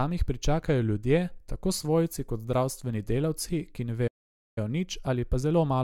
Tam jih pričakajo ljudje, tako svojci kot zdravstveni delavci, ki ne vejo nič ali pa zelo